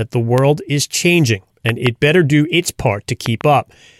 that the world is changing and it better do its part to keep up.